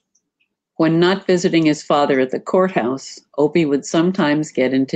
When not visiting his father at the courthouse, Opie would sometimes get into